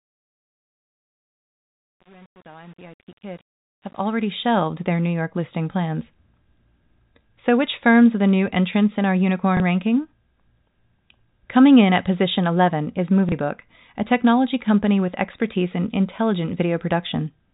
two unicorns in our ranking, Yuan Fudao and VIP Kid, have already shelved their New York listing plans. So, which firms are the new entrants in our unicorn ranking? Coming in at position 11 is Moviebook, a technology company with expertise in intelligent video production.